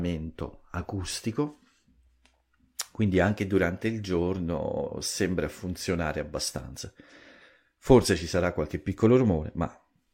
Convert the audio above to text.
isolamento acustico, quindi anche durante il giorno sembra funzionare abbastanza. Forse ci sarà qualche piccolo rumore, ma